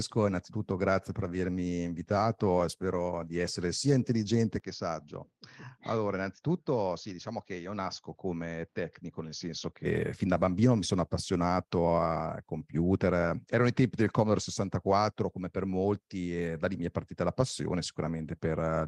innanzitutto grazie per avermi invitato e spero di essere sia intelligente che saggio. Allora, innanzitutto sì, diciamo che io nasco come tecnico, nel senso che fin da bambino mi sono appassionato a computer, erano i tempi del Commodore 64 come per molti e da lì mi è partita la passione sicuramente per eh,